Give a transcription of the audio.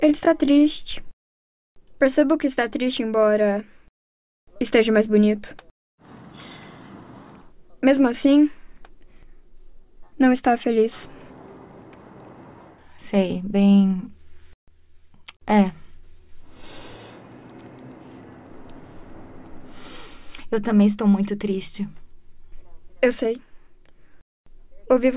Ele está triste. Percebo que está triste, embora esteja mais bonito. Mesmo assim, não está feliz. Sei, bem. É. Eu também estou muito triste. Eu sei. Ouvi